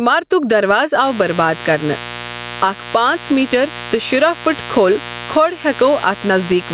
عمارتٗك دروازٕ آو برباد كرنہٕ ، اكھ پانژھ میٹر تہٕ شُراہ فٗٹ كھو٘ل كھو٘ڈ ہیكو٘ اتھ نزدیك وٗچھِتھ